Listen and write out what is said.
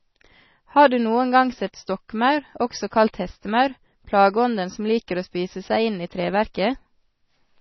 Har du noen gang sett stokkmaur, også kalt hestemaur, plageånden som liker å spise seg inn i treverket?